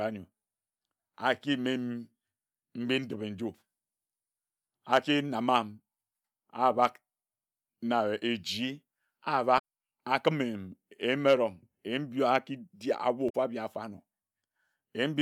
anyi akimim mbim ndipe-nju akinam amim abak na eji abak akimem eyime eron njia akidi awor ofumbi afonor eyimbiri